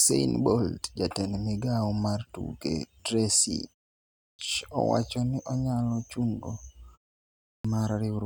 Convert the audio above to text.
Usain Bolt Jatend migawo mar tuke Tracey owacho ni onyalo chungo mar riwruok